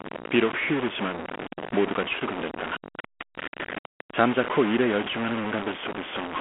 비록 휴일이지만 모두가 출근을 했다. 잠자코 일에 열중하는 인간들 속에서